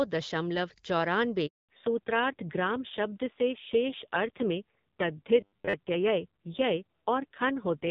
दशमलव चौरानबे सूत्रार्थ ग्राम शब्द से शेष अर्थ में तद्धित प्रत्यय य और खञ् होते